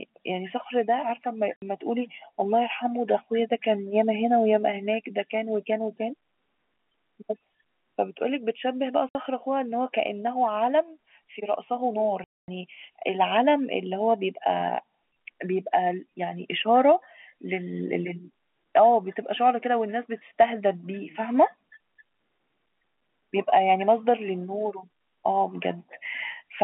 يعني صخر ده عارفه اما اما تقولي الله يرحمه ده اخويا ده كان ياما هنا وياما هناك ده كان وكان وكان بس فبتقولك بتشبه بقى صخر اخوها ان هو كانه علم في راسه نار يعني العلم اللي هو بيبقى بيبقى يعني اشاره لل لل- اه بتبقى شعر كده والناس بتستهدف بيه فاهمه بيبقى يعني مصدر للنور و- اه بجد ف...